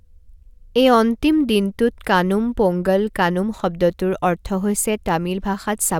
এই অন্তিম দিনটোত, কানুম পোংগল কানুম শব্দটোৰ অৰ্থ হৈছে তামিল ভাষাত